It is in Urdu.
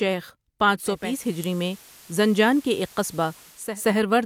شیخ پانچ سو پینتیس ہجری میں زنجان کے ایک قصبہ سہرورد